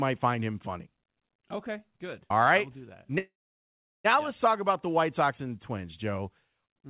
might find him funny. Okay, good. All right. do that. Now yeah. let's talk about the White Sox and the Twins, Joe.